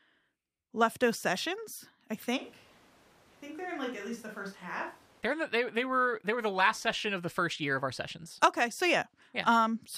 Lefto sessions, I think. I think they're in like at least the first half. They're the, they they were they were the last session of the first year of our sessions. Okay, so yeah. Yeah. Um so